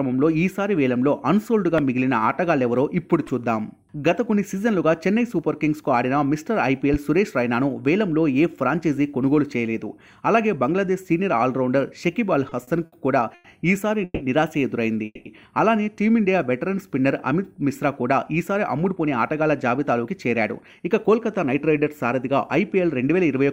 క్రమంలో ఈసారి వేలంలో అన్సోల్డ్గా మిగిలిన ఆటగాళ్ళు ఎవరో ఇప్పుడు చూద్దాం గత కొన్ని సీజన్లుగా చెన్నై సూపర్ కింగ్స్కు ఆడిన మిస్టర్ ఐపీఎల్ సురేష్ రైనాను వేలంలో ఏ ఫ్రాంచైజీ కొనుగోలు చేయలేదు అలాగే బంగ్లాదేశ్ సీనియర్ ఆల్రౌండర్ షకీబ్ అల్ హసన్కు కూడా ఈసారి నిరాశ ఎదురైంది అలానే team India veteran spinner Amit Mishra కూడా ఈసారి అమ్ముడు పోని ఆటగాళ్ల జాబితాలోకి చేరాడు ఇక కోల్కతా నైట్ రైడర్స్ సారథిగా ఐపీఎల్ రెండు వేల ఇరవై